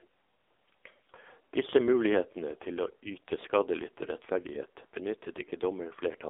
Disse mulighetene til å yte skadelidte rettferdighet, benyttet ikke dommerflertallet